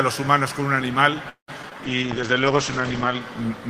los humanos con un animal y desde luego es un animal